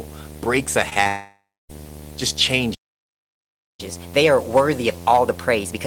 breaks a habit, just changes. They are worthy of all the praise because it isn't